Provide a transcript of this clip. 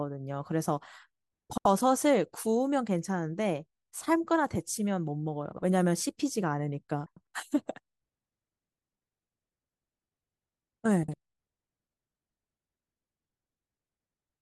그래서 버섯을 구우면 괜찮은데 삶거나 데치면 못 먹어요. 왜냐면 씹히지가 않으니까. 네.